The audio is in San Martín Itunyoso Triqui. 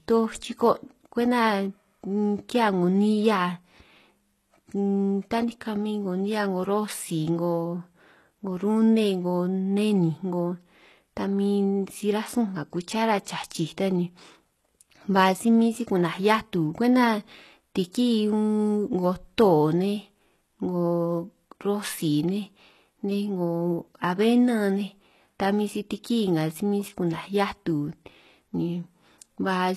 toj chiko kwenta kihia 'ngo nihia taninj kamin 'ngo nihia 'ngo rosi, 'ngo rune, 'ngo neninj, 'ngo ta min si ráj súnj nga kuchara chachij ta ni, ba si min si ku'naj hiatu kwenta tikí unn 'ngo to nej, 'ngo rosi nej nej 'ngo abena nej, ta min si tikí nga si min si ku'naj heatu ni ba